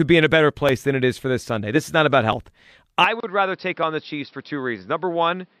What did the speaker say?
be in a better place than it is for this Sunday. This is not about health. I would rather take on the Chiefs for two reasons. Number one,